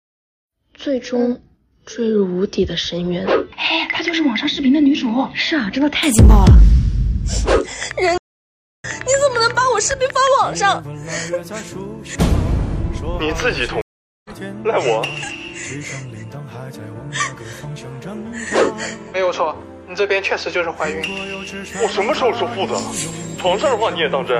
最终坠入无底的深渊。嘿，她就是网上视频的女主。是啊，真的太劲爆了。人你怎么能把我视频发网上？你自己同赖我。没有错。你这边确实就是怀孕，我什么时候是负的？床上的话你也当真？